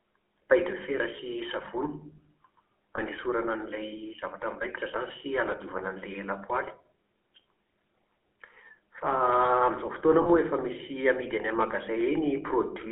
paille de fer sy savony, hanesorana an'ilay zavatra miraikitra izany sy hanadiovana an'ilay lapoaly. Fa amin'izao fotoana moa efa misy amidy eny amin'ny magazay eny